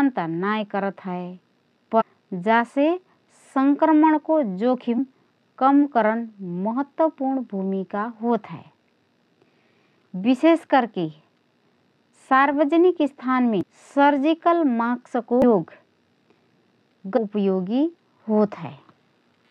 त नाएँ करत हए पर जासे सङ्क्रमणको जोखिम कम करन महत्त्वपूर्ण भूमिका होत हए । विशेष करके सार्वजनिक स्थानमे सर्जिकल मास्कको प्रयोग उपयोगी होतहए ।